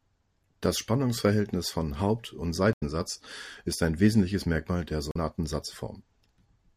Das Spannungsverhältnis von Haupt- und Seitensatz ist ein wesentliches Merkmal der Sonatensatzform.